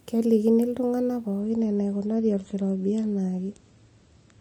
Kelikini iltungana pooki enaikunari olkirobi anaake.